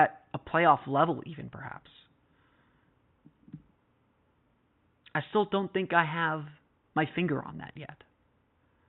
at a playoff level, even perhaps, I still don't think I have my finger on that yet.